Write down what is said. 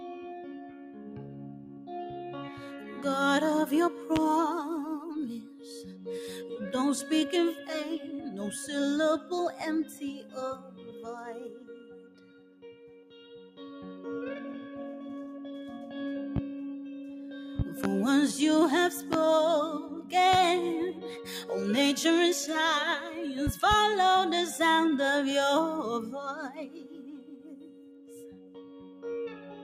of your promise. don't speak in vain, no syllable empty of void. For once you have spoken, all nature and science follow the sound of your voice.